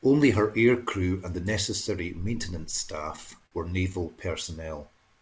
Only her air crew and the necessary maintenance staff were naval personnel.